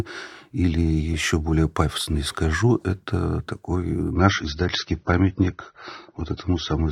или еще более пафосно скажу, это такой наш издательский памятник вот этому самому